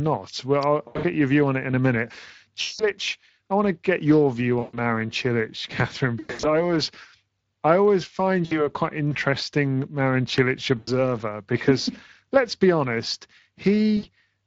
not. Well, I'll, I'll get your view on it in a minute. Cilic, I want to get your view Marin Cilic, Catherine, because I always, I always find a quite interesting Marin Cilic observer. Because let's be honest, he